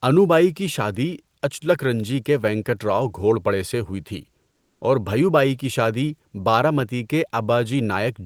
انوبائی کی شادی اچلکرنجی کے وینکٹراؤ گھوڑپڑے سے ہوئی تھی اور بھیوبائی کی شادی بارامتی کے اباجی نائک